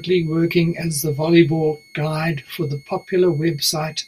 working as the Volleyball Guide for the popular website